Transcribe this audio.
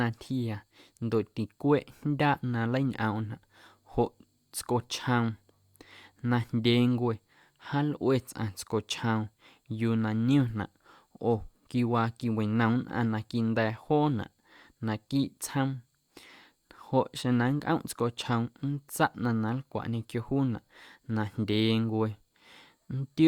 ntyjiya ndoꞌ ticweeꞌ jndyaaꞌ na nleiñꞌoomꞌnaꞌ joꞌ tscochjoom najndyeencwe jaalꞌue tsꞌaⁿ tscochjoom yuu na niomnaꞌ oo quiawa quiwinnom nnꞌaⁿ na quinda̱a̱ joonaꞌ naquiiꞌ tsjoom joꞌ xeⁿ na nncꞌomꞌ tscochjoom nntsaꞌ ꞌnaⁿ na nlcwaꞌ ñequio juunaꞌ najndyeencwe nntioꞌ